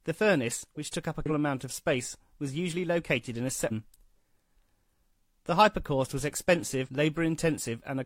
The furnace, which took up a amount of space, was usually located in a separate room. The hypocaust was expensive, labour intensive, and a